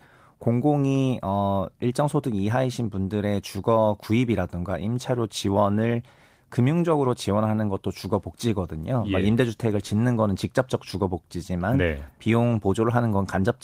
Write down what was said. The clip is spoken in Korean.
공공이 어 일정 소득 이하이신 분들의 주거 구입이라든가 임차료 지원을 금융적으로 지원하는 것도 주거복지거든요. 예. 임대주택을 짓는 거는 직접적 주거복지지만 네. 비용 보조를 하는 건 간접적